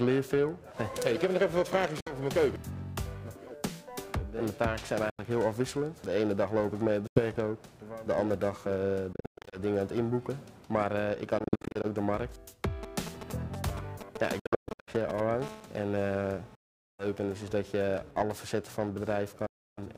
leer veel. ik heb nog even wat vragen over mijn keuken. Mijn taken zijn eigenlijk heel afwisselend. De ene dag loop ik mee op de verkoop. De andere dag ben ik dingen aan het inboeken. Maar ik analyseer ook de markt. Ja, ik ben ook stagiair allround. En eh, leuk in is, is dat je alle facetten van het bedrijf kan zien.